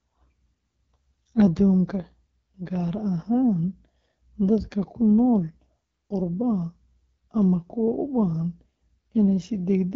adduunka, gaar ahaan dadka ku nool qurbaha ama kuwa u baahan inay si degdeg